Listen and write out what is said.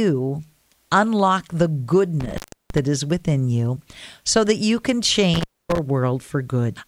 you unlock the goodness that is within you so that you can change world for good.